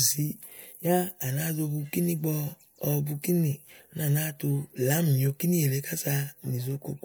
zìi yá à nàáa zo bu kínì ígbɔ ɔwɔ bu kínì úni à nàáa tu làámù nyo kinì èle kása nì zo koko